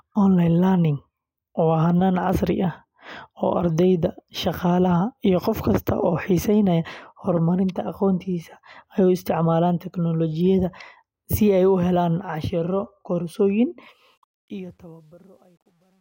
"online learning," waa hannaan casri ah oo ardayda, shaqaalaha, iyo qof kasta oo xiisaynaya horumarinta aqoontiisa ay u isticmaalaan teknoolojiyadda si ay u helaan casharro, koorsooyin, iyo tababaro ay ku baran